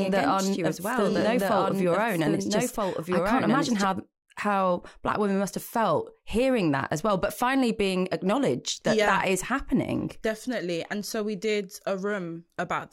against you as well mm. that that are of the no fault of your own and it's just i can't imagine how how black women must have felt hearing that as well but finally being acknowledged that yeah, that is happening definitely and so we did a room about